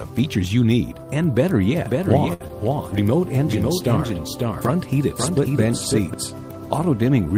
the features you need and better yet, want. Remote engine start, front heated split bench seats, auto dimming